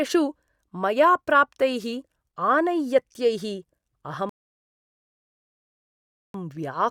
मया प्राप्तैः आनैयत्यैः अहं व्याकुलः।